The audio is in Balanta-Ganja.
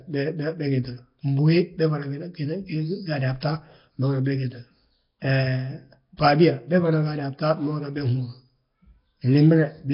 be gitilu, mbúwe be fana gitilu bima húri yaa be gitlu. Bbaabiya, be fana gada a ta bima húri yaa be nhúr.